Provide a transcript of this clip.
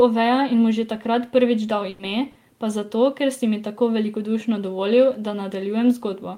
Oveja in mu že takrat prvič dal ime, pa zato, ker si mi tako velikodušno dovolil, da nadaljujem zgodbo.